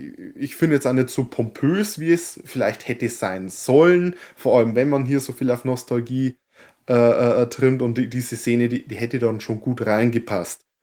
ich finde jetzt auch nicht so pompös, wie es vielleicht hätte sein sollen, vor allem wenn man hier so viel auf Nostalgie äh, äh, äh, trimmt und die, diese Szene, die, die, hätte dann schon gut reingepasst.